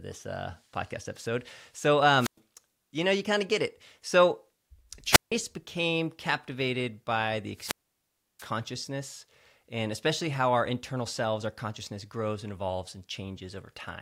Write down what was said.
this uh, podcast episode. So, um, you know, you kind of get it. So, Trace became captivated by the consciousness and especially how our internal selves, our consciousness grows and evolves and changes over time.